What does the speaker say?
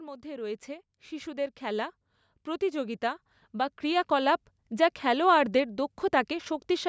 মধ্যে রয়েছে শিশুদের খেলা, প্রতিযোগিতা বা ক্রিয়াকলাপ যা খেলোয়াড়দের দক্ষতাকে শক্তিশালী